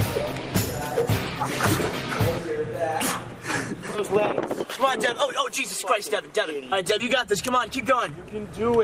Those legs. Come on, Dev. Oh, oh, Jesus Christ, Devon. Devon. All right, Dev, you got this. Come on, keep going. You can do